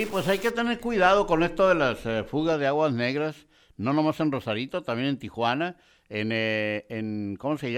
pues hay que tener cuidado con esto de las eh, fugas de aguas negras, no nomás en Rosarito, también en Tijuana, eh, en, ¿cómo se